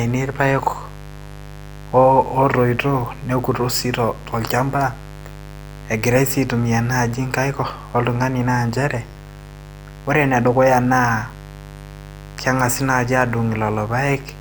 irpaek ootoito nekutusito tolchamba engirai sii nai aitumia nkaik naa nchere, ore enedukuya naa kengasi naaji adung lolo paek